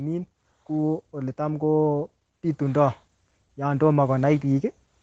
tumin ku oletam kobitunda yon tomo konai biik